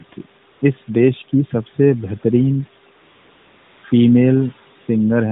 country इस देश की सबसे बेहतरीन फीमेल सिंगर हैं